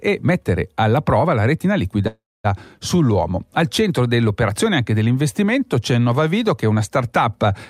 è mettere alla prova la retina liquida sull'uomo. Al centro dell'operazione anche dell'investimento c'è Novavido che è una startup